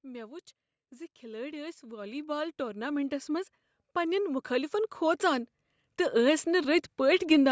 مےٚ وچھ زِ کھلٲڑۍ ٲسۍ والی بال ٹورنامنٹس منٛز پننین مخٲلفن کھوژان تہٕ ٲسۍ نہٕ رٕتۍ پٲٹھۍ گنٛدان۔